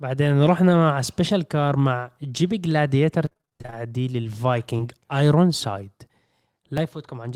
بعدين رحنا مع سبيشال كار مع جيبي جلاديتر تعديل الفايكنج ايرون سايد لا يفوتكم عن